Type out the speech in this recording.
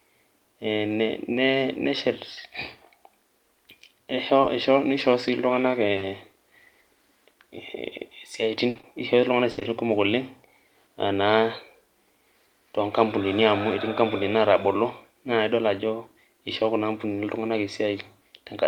neshet nisho ltunganak siatin kumok oleng anaa to kampunini natabolo nidol ajo igero ltunganak kumok oleng